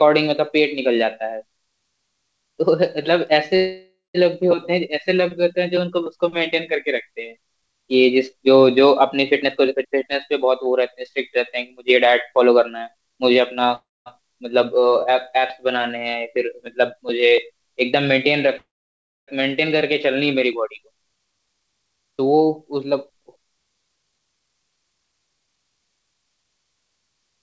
according मतलब पेट निकल जाता है तो मतलब ऐसे लोग भी होते हैं ऐसे लोग भी होते हैं जो उनको उसको मेंटेन करके रखते हैं ये जिस जो जो अपनी फिटनेस को फिटनेस पे बहुत वो रहते हैं स्ट्रिक्ट रहते हैं कि मुझे ये डाइट फॉलो करना है मुझे अपना मतलब एप्स बनाने हैं फिर मतलब मुझे एकदम मेंटेन रख मेंटेन करके चलनी है मेरी बॉडी को तो वो उस मतलब